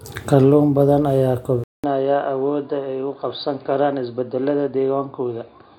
Kalluun badan ayaa kobcinaya awoodda ay ula qabsan karaan isbeddellada deegaankooda.